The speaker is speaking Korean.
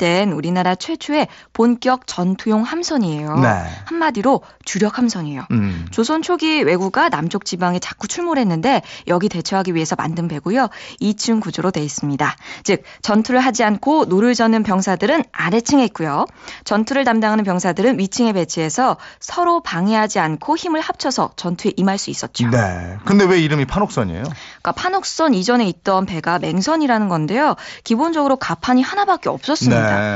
우리나라 최초의 본격 전투용 함선이에요. 네. 한마디로 주력 함선이에요. 음. 조선 초기 왜구가 남쪽 지방에 자꾸 출몰했는데 여기 대처하기 위해서 만든 배고요. 2층 구조로 돼 있습니다. 즉 전투를 하지 않고 노를 저는 병사들은 아래층에 있고요. 전투를 담당하는 병사들은 위층에 배 배치해서 서로 방해하지 않고 힘을 합쳐서 전투에 임할 수 있었죠. 네. 근데 왜 이름이 판옥선이에요? 그러니까 판옥선 이전에 있던 배가 맹선이라는 건데요. 기본적으로 가판이 하나밖에 없었습니다.